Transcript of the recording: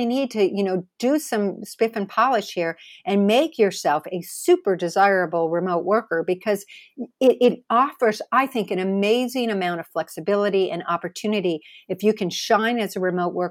need to, you know, do some spiff and polish here and make yourself a super desirable remote worker because it, it offers, I think, an amazing amount of flexibility and opportunity if you can shine as a remote worker.